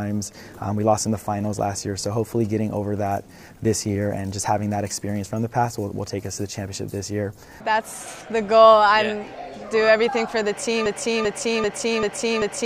times. Um, we lost in the finals last year. So hopefully getting over that this year and just having that experience from the past will, will take us to the championship this year. That's the goal. I'm yeah do everything for the team trying